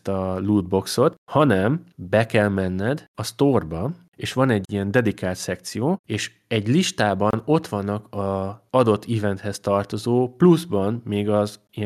a lootboxot, hanem be kell menned a sztorba, és van egy ilyen dedikált szekció, és egy listában ott vannak a adott eventhez tartozó, pluszban még az ilyen